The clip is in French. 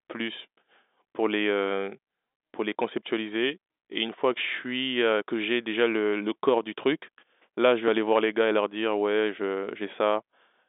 plus pour les euh, pour les conceptualiser. Et une fois que je suis, euh, que j'ai déjà le, le, corps du truc, là je vais aller voir les gars et leur dire ouais j'ai ça,